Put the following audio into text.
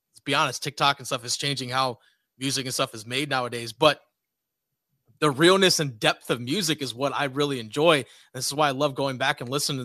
to be honest, TikTok and stuff is changing how music and stuff is made nowadays, but the realness and depth of music is what I really enjoy. This is why I love going back and listening